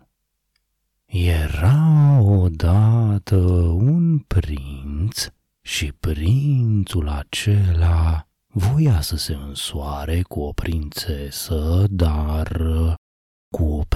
Era odată un prinț și prințul acela voia să se însoare cu o prințesă, dar cu o